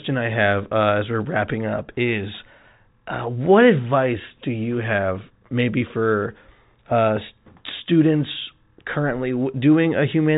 I have uh, as we're wrapping up is, uh, what advice do you have maybe for uh, st- students currently w- doing a humanities